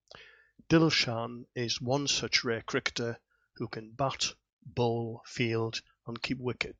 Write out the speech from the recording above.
Dilshan is one such rare cricketer who can bat, bowl, field and keep wickets.